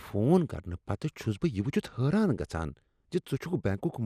phone کرنہٕ پتہٕ چھس بہٕ یہ ؤچھتھ حٲران گژھان زِ ژٕ چھُکھ بینکک